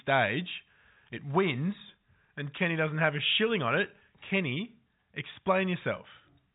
stage, it wins, and Kenny doesn't have a shilling on it. Kenny, explain yourself.